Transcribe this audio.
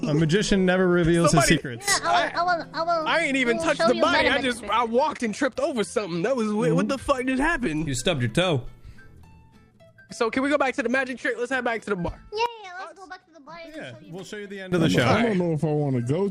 a magician never reveals somebody, his secrets. I, I ain't even touched the body. I just, I walked and tripped over something. That was what mm-hmm. the fuck just happened? You stubbed your toe. So can we go back to the magic trick? Let's head back to the bar. Yeah, yeah, let's go back to the bar. and Yeah, show you we'll show you the end of the show. I don't know if I want to go